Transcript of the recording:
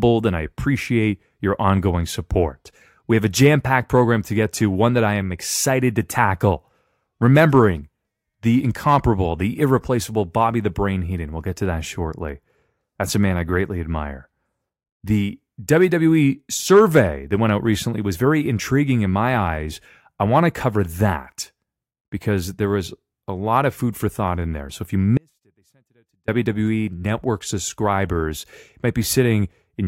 and I appreciate your ongoing support. We have a jam packed program to get to, one that I am excited to tackle. Remembering the incomparable, the irreplaceable Bobby the Brain Heenan We'll get to that shortly. That's a man I greatly admire. The WWE survey that went out recently was very intriguing in my eyes. I want to cover that because there was a lot of food for thought in there. So if you missed WWE Network subscribers. It might be sitting in